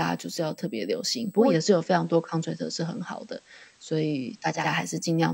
大家就是要特别留心。不过也是有非常多 t 水 r 是很好的，所以大家还是尽量